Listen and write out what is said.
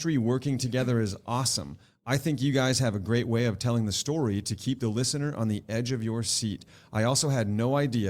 working together is awesome. I think you guys have a great way of telling the story to keep the listener on the edge of your seat. I also had no idea